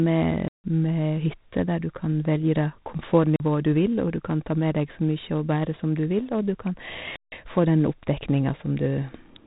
med Med hytter der du kan velge det komfortnivået du vil, og du kan ta med deg så mye å bære som du vil, og du kan få den oppdekninga som du